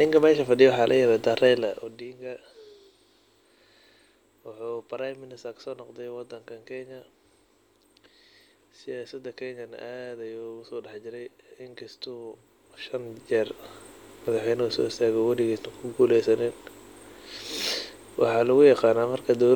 Ninkan meesha fadiyo waxa ladaha Raila Odinga, wuxu prime minister kasonoqde wadankan Kenya, siyasda kenya aad ayu ogudexjire inkasto shan jeer usoistage madaxweyne una kuguleysanin. Waxa luguyaqana marki